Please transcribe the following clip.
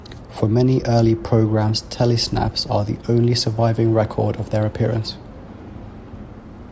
For many early programmes tele-snaps are the only surviving record of their appearance.